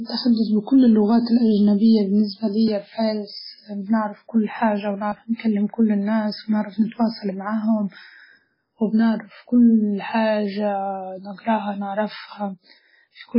التجدث بكل اللغات الأجنبية بالنسبة ليا بحيس نعرف كل حاجة ونعرف نكلم كل الناس ونعرف نتواصل معاهم، وبتعرف كل حاجة نقراها نعرفها في كل